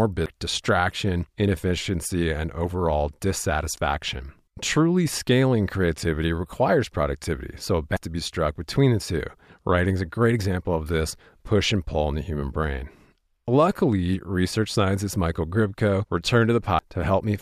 busy distraction, inefficiency, and overall dissatisfaction. Truly scaling creativity requires productivity, so a balance to be struck between the two. Writing is a great example of this push and pull in the human brain. Luckily, research scientist Michael Grybko returned to the podcast to help me